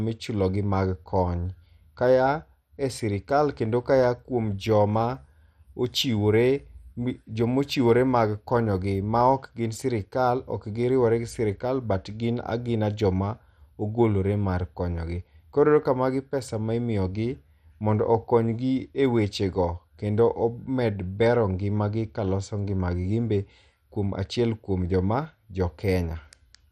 michulo gi mag kony. Kaya e sirkal, kendo kaya kuom joma ochiwore, joma ochiwore mag konyo gi ma ok gin sirkal, ok giriwore gi sirkal, but gin agina joma ogolore mar konyo gi. Koro ka magi pesa ma imiyo gi mondo okony gi e weche go kendo omed bero ngima gi kaloso ngima gi ginbe kuom achiel kuom joma jo Kenya.